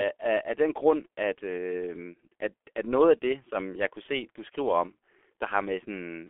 af, af den grund, at, øh, at, at noget af det, som jeg kunne se, du skriver om, der har med sådan